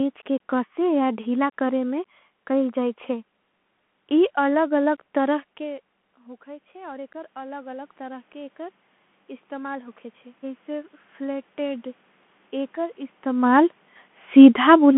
पेच के कॉसे या धीला करे में करल। जाएच्छे ये अलग अलग तरह के होगएच्छे और एकर अलग। अलग तरह के एकर इस्तमाल होगेच्छे इसे फ्लेटेड एकर। इस्तमाल सीधा